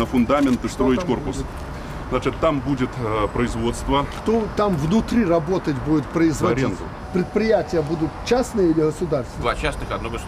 на фундамент и строить корпус. Будет? Значит, там будет э, производство. Кто там внутри работать будет производить? Предприятия будут частные или государственные? Два частных, одно